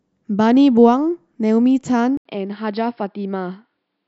Bani Buang Naomi Tan and Hajjah Fatimah